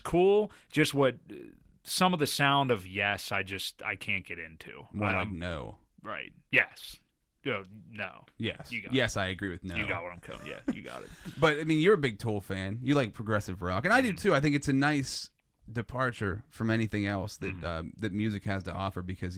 cool. Just what uh, some of the sound of yes, I just I can't get into. Well, like no. Right. Yes no. Yes. You got yes, I agree with no. You got what I'm going. Yeah, you got it. but I mean, you're a big Tool fan. You like progressive rock, and I do mm-hmm. too. I think it's a nice departure from anything else that mm-hmm. uh, that music has to offer. Because